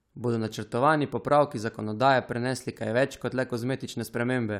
Bodo načrtovani popravki zakonodaje prinesli kaj več kot le kozmetične spremembe?